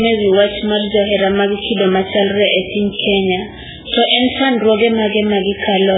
e wi wach mar johera mag kido machalre e piny Kenya: To en chandruoge mage ma gikaloe?